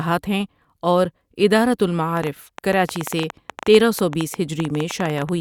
صفحات ہیں اور ادارۃ المعارف کراچی سے تیرہ سو بیس ہجری میں شائع ہوئی